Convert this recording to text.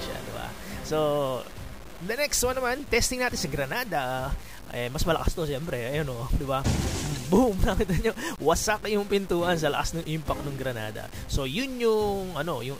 siya, di ba? So, the next one naman, testing natin sa Granada. Eh, mas malakas to, siyempre. Ayun o, oh, di ba? Boom! Nakita nyo, wasak yung pintuan sa lakas ng impact ng Granada. So, yun yung, ano, yung